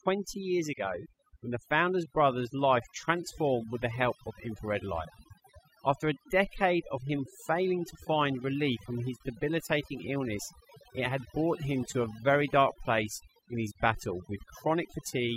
20 years ago when the founders' brothers' life transformed with the help of infrared light. After a decade of him failing to find relief from his debilitating illness, it had brought him to a very dark place in his battle with chronic fatigue,